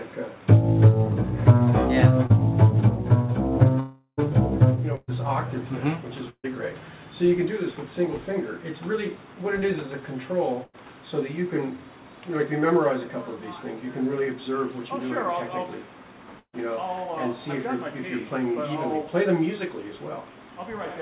like a, uh, yeah. you know, this octave thing, mm -hmm. which is really great. So you can do this with single finger. It's really what it is is a control so that you can you know, if you memorize a couple of these things, you can really observe what you're oh, doing sure, technically. I'll, you know, uh, and see if you're, if you're playing evenly. Play them musically as well. I'll be right